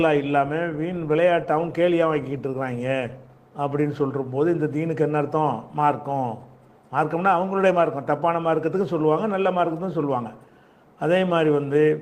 இல்லாமல் வீண் விளையாட்டாகவும் கேலியாகவும் ஆக்கிக்கிட்டு இருக்கிறாங்க அப்படின்னு சொல்கிற போது இந்த தீனுக்கு என்ன அர்த்தம் மார்க்கம் மார்க்கம்னா அவங்களுடைய மார்க்கம் தப்பான மார்க்கத்துக்கு சொல்லுவாங்க நல்ல மார்க்கத்துக்கும் சொல்லுவாங்க அதே மாதிரி வந்து